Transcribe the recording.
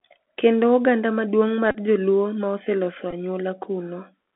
Kendo oganda maduong’ mar Joluo ma oseloso anyuola kuno.